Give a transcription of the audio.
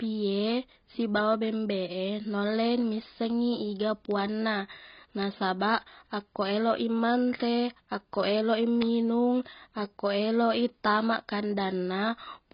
e sibawa bembeq e naulle missengngi iga puanna nasabaq akko eloq i manre akko eloq i minung akko eloq i tamaq kandanna